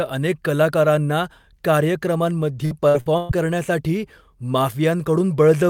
अनेक कलाकारांना कार्यक्रमांमध्ये परफॉर्म करण्यासाठी माफियांकडून बळजबरी